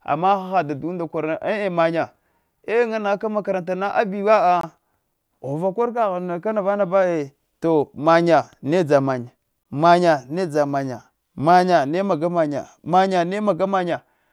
amma hahad dad unda korna e e mannye ena nghaka makarantana agiba a ghuva kor kaghuna kana van aba e mannya nedza mannya mannya nsdza mannya negaga mannye mannya maga mammya